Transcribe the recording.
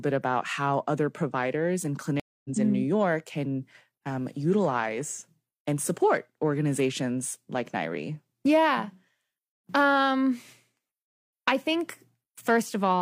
bit about how other providers and clinicians mm. in New mm. York can um, utilize and support organizations like NYHRE. Yeah. Um, I think, first of all,